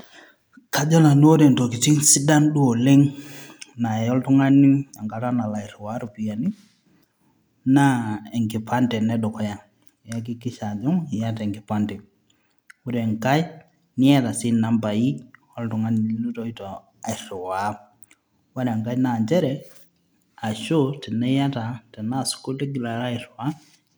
Kajo nanu ore intokitin duo sidan oleng naaya oltung'ani enkata nalo airriwaa iropiani naa enkipande enedukuya iyakikisha ajo iyata enkipande ore enkae niyata sii inambai oltung'ani liloito airriwaa ore enkae nanchere ashu tenaa iyata tenaa sukuul igira alo airriwaa